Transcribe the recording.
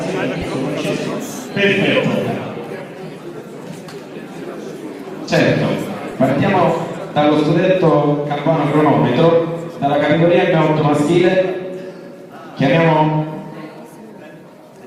Francesco. Perfetto. Certo, partiamo dallo studente Campano Cronometro, dalla categoria M8 maschile, chiamiamo